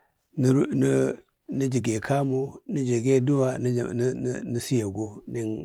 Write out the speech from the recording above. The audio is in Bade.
nə-nə jage kamo, nəjage duwa, nə nə siya go dek